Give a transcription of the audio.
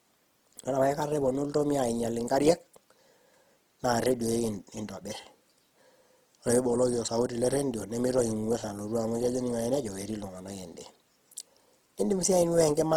ore opa aikata epuonu iltomia ainyal inkariak, naa iredion kiintobir, ore ake pee iboloki sauti e redio nemeitoki eng'uess alotu amu neijo etiii iltung'ana ene. Indim sii ainua enkima